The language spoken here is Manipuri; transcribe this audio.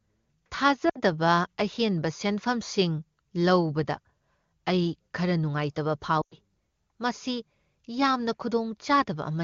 ꯊꯥꯖꯗꯕ ꯑꯍꯦꯟꯕ ꯁꯦꯟꯐꯝꯁꯤꯡ ꯂꯧꯕꯗ ꯑꯩ ꯈꯔꯥ ꯅꯨꯡꯉꯥꯏꯇꯕ ꯐꯥꯎꯏ, ꯃꯁꯤ ꯌꯥꯝꯅ ꯈꯨꯗꯣꯡꯆꯥꯗꯕ